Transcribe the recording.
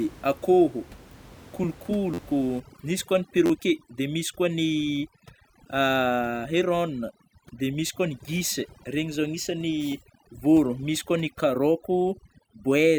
akôho ,kolokoloko, misy koa ny perroqeut, dia misy koa ny herone, dia misy koa ny gisa regny zany anisany vôrono ,misy koa ny karaoko, boeza,